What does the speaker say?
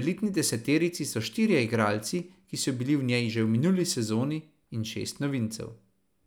elitni deseterici so štirje igralci, ki so bili v njej že v minuli sezoni, in šest novincev.